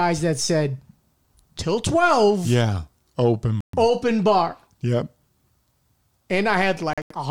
guys that said, till 12. Yeah. Open Open bar. Yep. And I had like